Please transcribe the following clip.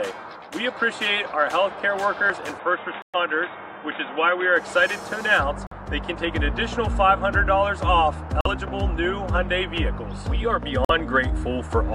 We appreciate our healthcare workers and first responders, which is why we are excited to announce they can take an additional $500 off eligible new Hyundai vehicles. We are beyond grateful for